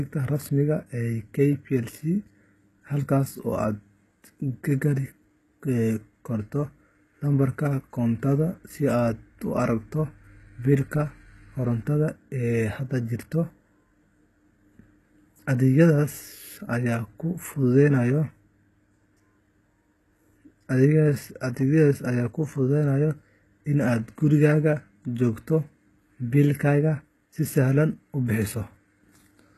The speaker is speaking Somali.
rasmiga ah ee KPLC, halkaas oo aad ka gali karto lambarka koontadaada si aad u aragto biilka korontada ee hadda jira. Adeegyadaas ayaa kuu fududeynaya in aad gurigaaga joogto biilkaaga si sahlan uga bixiso.